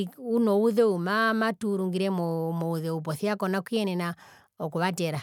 unouzeu ma ma tuurungire mouzeu posia kona kuyenena okuvatera